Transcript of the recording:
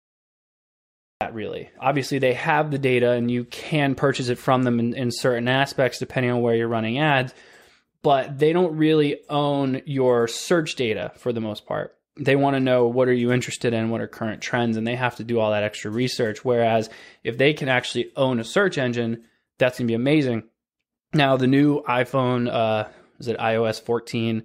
that really. Obviously, they have the data, and you can purchase it from them in, in certain aspects depending on where you're running ads but they don't really own your search data for the most part. They want to know what are you interested in, what are current trends, and they have to do all that extra research. Whereas if they can actually own a search engine, that's going to be amazing. Now the new iPhone, uh, is it iOS 14?